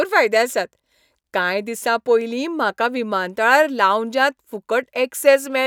फायदे आसात. कांय दिसां पयलीं म्हाका विमानतळार लावंजांत फुकट ऍक्सॅस